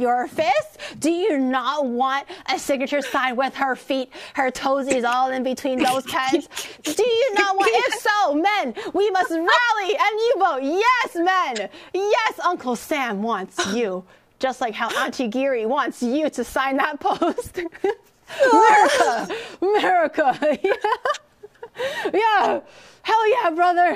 your fist. Do you not want a signature sign with her feet, her toesies all in between those pens? Do you not want? if so, men, we must rally and you vote yes, men. Yes, Uncle Sam wants you. Just like how Auntie Giri wants you to sign that post. America, America. yeah. yeah. Hell yeah, brother.